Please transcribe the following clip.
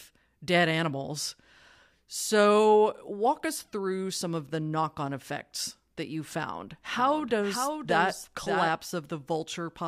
dead animals. So, walk us through some of the knock on effects that you found. How does that collapse of the vulture